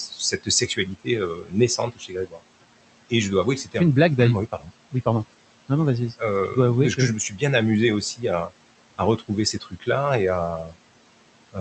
cette sexualité naissante chez Grégoire. Et je dois avouer que c'était une blague d'ailleurs. Oui, pardon. Oui, pardon. Non, non, vas-y. Vas y euh, que... je me suis bien amusé aussi à, retrouver ces trucs-là et à